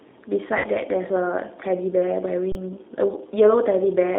beside that there's a teddy bear wearing uh yellow teddy bear